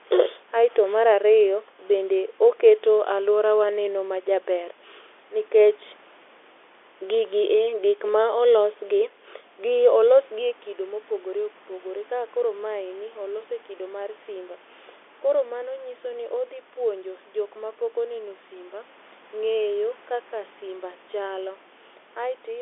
Aeto mar ariyo bende oketo alworawa neno majaber. Nikech gigi e gik ma olosgi gi olosgi e kido ma opogore opogore. Kaka koro maendi, olose e kido mar simba. Koro mano nyiso ni odhi puonjo jok ma pok oneno simba ng'eyo kaka simba chalo. Aeto